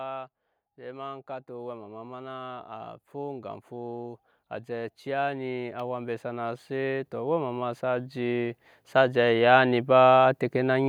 se ma kante owɛma ma em na a fo ega fo a je ciya ni awa mbe sana set tɔ owɛma ma saa je xsa je ya ni ba a tɛke na eni